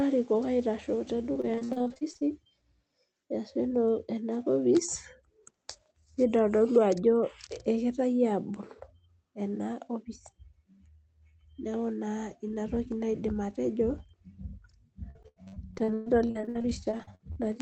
arikok aitashe tedukuya ena ofisi ,nitodolu ajo kegirae abol ena opis .neeku ina toki aidim atejo tenadol ena pisha natii